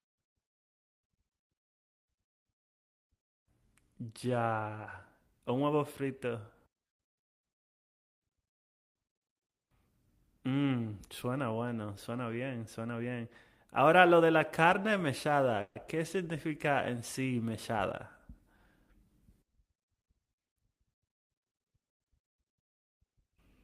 Ya. Un huevo frito. Mmm, suena bueno, suena bien, suena bien. Ahora lo de la carne mechada. ¿Qué significa en sí mechada?